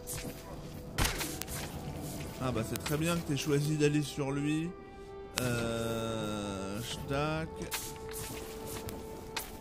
Ah bah c'est très bien que t'aies choisi d'aller sur lui. Euh... euh.